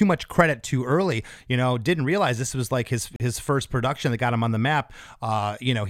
much credit too early. You know, didn't realize this was like his his first production that got him on the map. Uh, you know,